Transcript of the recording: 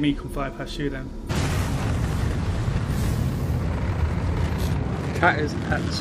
me come fly past you then? Cat is actually